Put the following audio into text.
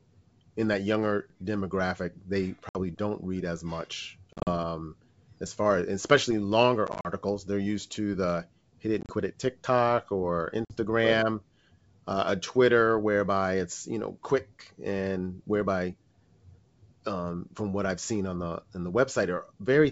in that younger demographic, they probably don't read as much. Um, as far as especially longer articles, they're used to the hit it and quit it TikTok or Instagram, right. uh, a Twitter, whereby it's you know quick and whereby um, from what I've seen on the on the website, are very